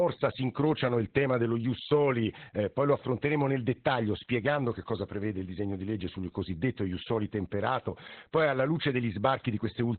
forza si incrociano il tema dello Jussoli, eh, poi lo affronteremo nel dettaglio spiegando che cosa prevede il disegno di legge sul cosiddetto Jussoli temperato, poi alla luce degli sbarchi di queste